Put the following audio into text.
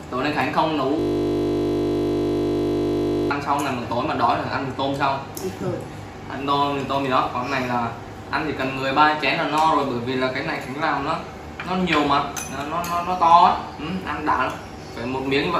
tối nay khánh không nấu ăn xong là tối mà đói là ăn tôm xong ăn tôm tôm gì đó còn này là ăn chỉ cần ba chén là no rồi bởi vì là cái này khánh làm nó nó nhiều mà nó nó nó, nó to ấy. Ừ, ăn đã phải một miếng như vậy